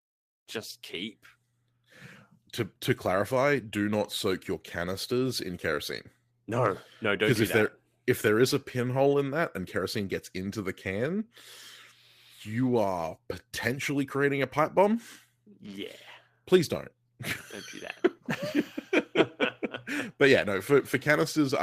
and it'll just keep. To to clarify, do not soak your canisters in kerosene. No, no, don't. Because do if that. there if there is a pinhole in that and kerosene gets into the can, you are potentially creating a pipe bomb. Yeah. Please don't. Don't do that. but yeah, no, for, for canisters, I